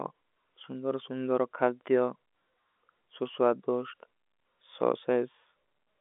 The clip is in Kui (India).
ସୁନ୍ଦର ସୁନ୍ଦର ଖାଲ୍ତିଯାର ସୁସ୍ଵାଦୋଷ୍ଟ। ସୌସେଜ